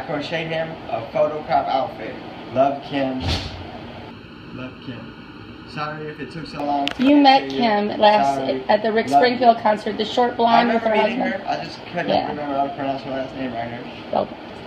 crocheted him a photocop outfit. Love Kim. Love Kim. Sorry if it took so long. you met Kim last Sorry. at the Rick Love Springfield you. concert. The short blonde with her husband. Her. I just couldn't yeah. remember how to pronounce her last name, Reiner. Well,